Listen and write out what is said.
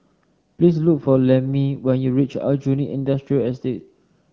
please look for Lemmie when you reach Aljunied Industrial Estate